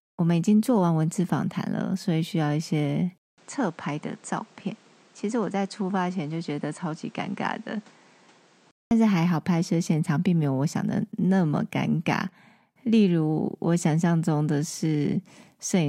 我们已经做完文字访谈了，所以需要一些侧拍的照片。其实我在出发前就觉得超级尴尬的。但是还好，拍摄现场并没有我想的那么尴尬。例如，我想象中的是摄影